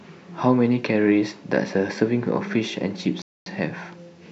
How Many Calories Does A Serving of Fish and Chips Have